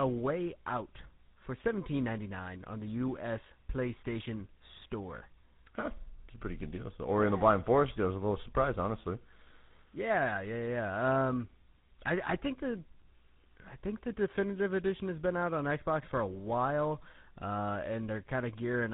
A Way Out for $17.99 on the U.S. PlayStation Store. Huh. It's a pretty good deal. So, Ori yeah. the Blind Forest deal is a little surprise, honestly. Yeah, yeah, yeah. Um, I I think the I think the definitive edition has been out on Xbox for a while, uh, and they're kind of gearing